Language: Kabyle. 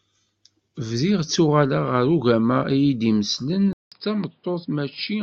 Bdiɣ ttuɣaleɣ ɣer ugama iyi-d-imeslen d tameṭṭut mačči